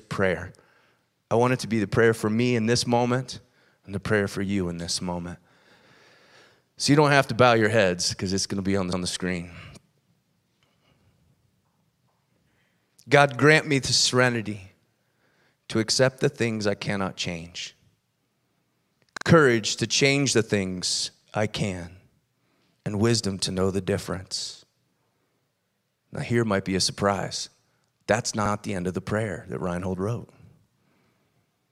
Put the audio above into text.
prayer. I want it to be the prayer for me in this moment and the prayer for you in this moment. So you don't have to bow your heads because it's going to be on the screen. God, grant me the serenity to accept the things I cannot change, courage to change the things I can, and wisdom to know the difference. Now, here might be a surprise. That's not the end of the prayer that Reinhold wrote.